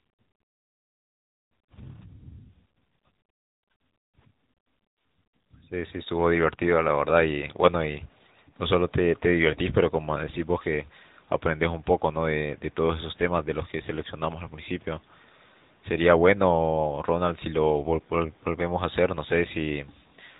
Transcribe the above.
Sí, sí, estuvo divertido, la verdad. Y bueno, y no solo te, te divertís, pero como decís vos que aprendes un poco, ¿no? De, de todos esos temas de los que seleccionamos al principio. Sería bueno, Ronald, si lo vol- vol- volvemos a hacer. No sé si